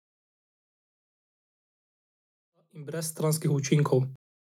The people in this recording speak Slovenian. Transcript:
Je prijetnega, nevtralnega okusa in brez stranskih učinkov.